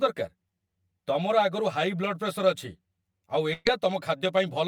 ଦରକାର! ତମର ଆଗରୁ ହାଇ ବ୍ଲଡ୍ ପ୍ରେସର ଅଛି, ଆଉ ଏଇଟା ତମ ଖାଦ୍ୟ ପାଇଁ ଭଲ